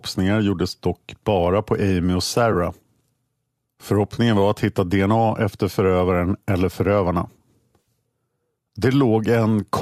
topsningar gjordes dock bara på Amy och Sarah Förhoppningen var att hitta DNA efter förövaren eller förövarna. Det låg en